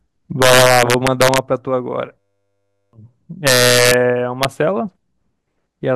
Bora lá, vou mandar uma pra tu agora. É uma célula e